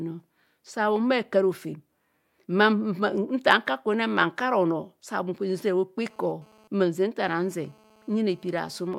nọ sa bhlhumo hekarofem. Mmo nta nkaku ne nkura onoo san nziziro. Rokpe iko mma nzeng nta. Nani zeng nyina hipiri asum